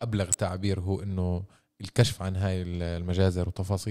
ابلغ تعبير هو انه الكشف عن هاي المجازر وتفاصيلها